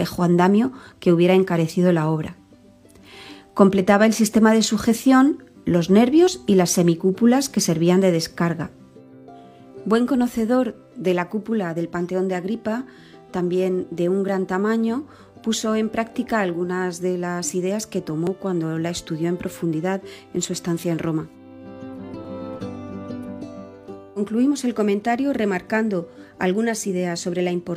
andamio que hubiera encarecido la obra. Completaba el sistema de sujeción los nervios y las semicúpulas que servían de descarga. Buen conocedor de la cúpula del Panteón de Agripa, también de un gran tamaño, puso en práctica algunas de las ideas que tomó cuando la estudió en profundidad en su estancia en Roma. Concluimos el comentario remarcando algunas ideas sobre la